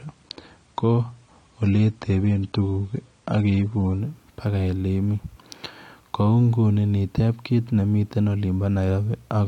ko oletebeen tuguuk ak keibuun ii paka oleimii, kou nguni initeeb kiit nemii Nairobi ak